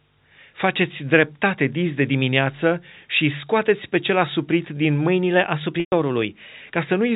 faceți dreptate dis de dimineață și scoateți pe cel asuprit din mâinile asupritorului, ca să nu